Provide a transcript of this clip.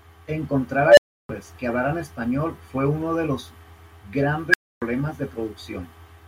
Encontrar actores que hablaran español fue uno de los grandes problemas de producción.